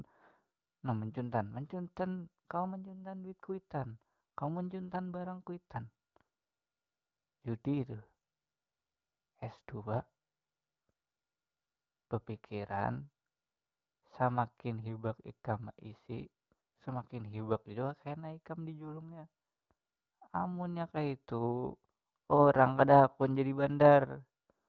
nah mencuntan kawa mencuntan duit kwitan kawa mencuntan barang kwitan judi tuh s2 bapikiran samakin ikam hibak maisi samakin hibak jua kena kam dijulungnya amunnya kayatu orang kada hakun jadi bandar